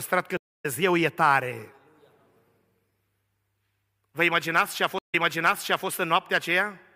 demonstrat că Dumnezeu e tare. Vă imaginați ce a fost în noaptea aceea?